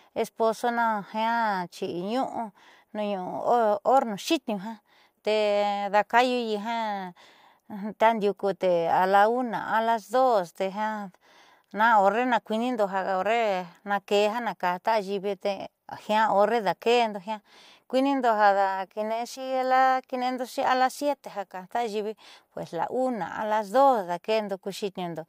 esposona jiaa xiinu'u nuuñu'u horno xi'iniu jiaa te daakaayuyi ja ta ndiuku te a la una a las dos te ja na horre naakuiinindo ja horre naakee ja naka'axi ta ayiivi te jiaa horre daake'endo jiaa kuiinindo ja kiine'endoxi a las 7 ja kajtaja ayiivi pues a la una o las dos daake'endo ku xiiniundo